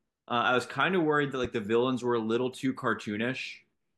Uh, I was kind of worried that like the villains were a little too cartoonish